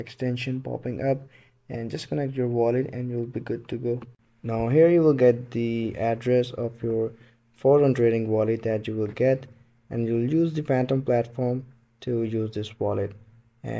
extension popping up and just connect your wallet and you'll be good to go now here you will get the address of your Photon trading wallet that you will get and you'll use the phantom platform to use this wallet